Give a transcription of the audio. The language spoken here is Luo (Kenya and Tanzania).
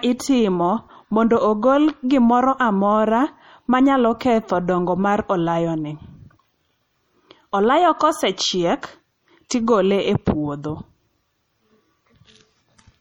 itimo, mondo ogol gimoro amora manyalo ketho dongo mar olayoni. Olayo kosechiek, tigole e puodho.